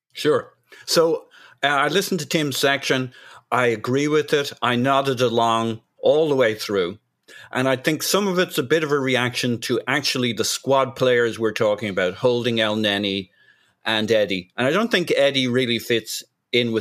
Sure. So uh, I listened to Tim's section. I agree with it. I nodded along all the way through. And I think some of it's a bit of a reaction to actually the squad players we're talking about, holding Elneny and Eddie. And I don't think Eddie really fits in with